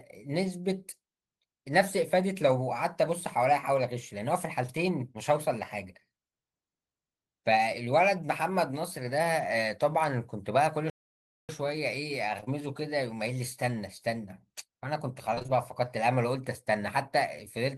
نسبة نفس افادة لو قعدت ابص حواليا احاول اغش لان هو في الحالتين مش هوصل لحاجه فالولد محمد نصر ده آه، طبعا كنت بقى كل شويه ايه اغمزه كده يقوم قايل لي استنى استنى انا كنت خلاص بقى فقدت الامل وقلت استنى حتى فضلت